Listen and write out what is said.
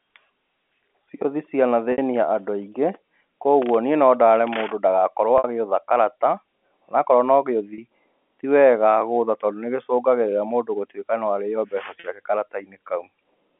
ciũthĩ ciana thiĩnĩa andũ aĩngĩ, kwoguo niĩ nondare mũndũ ndagakorwo agĩũtha karata onakorwo no gĩũthiĩ tĩwega gũthaa tondũ nĩgĩcungagĩrĩra mũndũ gũkorwo no arĩo mbeca ciake karata-inĩ kau.